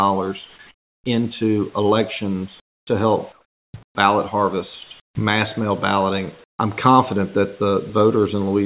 dollars into elections to help ballot harvest, mass mail balloting. I'm confident that the voters in